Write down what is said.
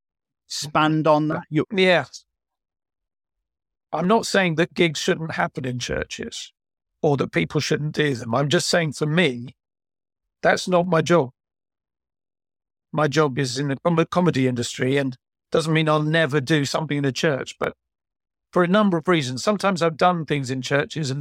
expand on that? you yeah. I'm not saying that gigs shouldn't happen in churches or that people shouldn't do them. I'm just saying for me, that's not my job my job is in the comedy industry and doesn't mean I'll never do something in a church, but for a number of reasons. Sometimes I've done things in churches and